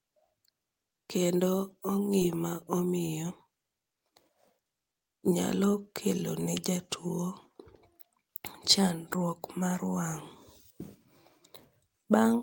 kendo ong'iyo gima omiyo nyalo kelone jatuwo chandruok mar wang',bang'